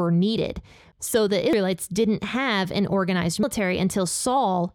needed. So the Israelites didn't have an organized military until Saul